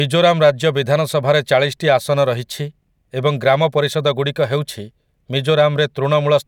ମିଜୋରାମ୍ ରାଜ୍ୟ ବିଧାନସଭାରେ ଚାଳିଶଟି ଆସନ ରହିଛି ଏବଂ ଗ୍ରାମ ପରିଷଦଗୁଡ଼ିକ ହେଉଛି ମିଜୋରାମ୍‌ରେ ତୃଣମୂଳ